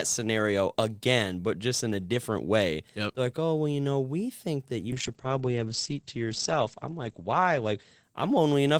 scenario again, but just in a different way. Yep. Like, "Oh, well, you know, we think that you should probably have a seat to yourself." I'm like, "Why?" Like, I'm lonely enough